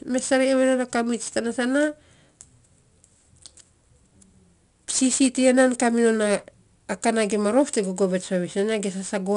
mes sarei ovei non a kamits, tana sana sisii ti ya kaminom a ka na kia ma ror te govets non ya ge sasagor